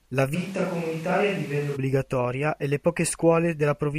La vita comunitaria divenne obbligatoria e le poche scuole della provincia